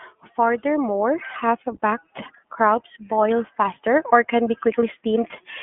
Furthermore, half backed crabs boil faster or can be quickly steamed